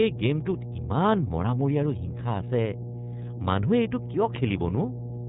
এই গে'মটোত ইমান মৰামৰি আৰু হিংসা আছে। মানুহে এইটো কিয় খেলিবনো?